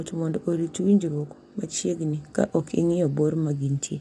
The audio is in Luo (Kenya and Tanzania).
mondo orit winjruok machiegni ka ok ing'iyo bor ma gintie.